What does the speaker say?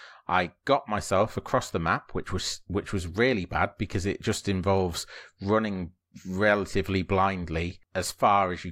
I got myself across the map, which was which was really bad because it just involves running relatively blindly as far as you